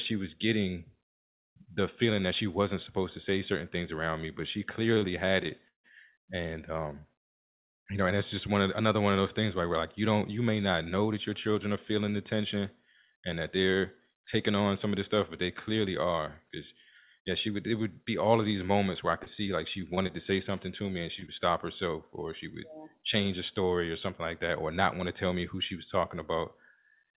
she was getting the feeling that she wasn't supposed to say certain things around me, but she clearly had it. And um, you know, and that's just one of another one of those things where we're like, you don't, you may not know that your children are feeling the tension, and that they're taking on some of this stuff, but they clearly are. Because yeah, she would. It would be all of these moments where I could see like she wanted to say something to me, and she would stop herself, or she would yeah. change the story, or something like that, or not want to tell me who she was talking about.